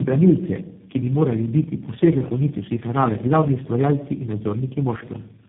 branilce, ki bi morali biti po vseh zakonitostih narave glavni ustvarjalci in nadzorniki moštva.